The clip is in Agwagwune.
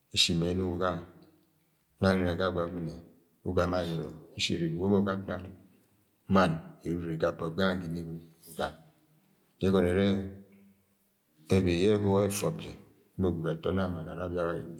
eshi mẹ enugo gang nwẹ nang na ga agwagwuẹ ugami ayọrọ eshi enugo mọ ga ntak mann ere ga bọb gange ga imie ugami yẹ ẹgọnọ ẹrẹ ebi yẹ bọb ẹfọb jẹ emo gwud atoni aga mann ara ara abiaga